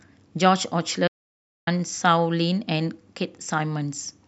George Oehlers Chan Sow Lin and Keith Simmons